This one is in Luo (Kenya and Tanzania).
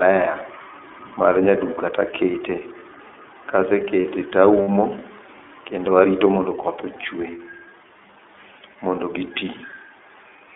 mbolea mar nya duka taketee. Kasekete taumo, kendo arito mondo koth ochwe, mondo gitii.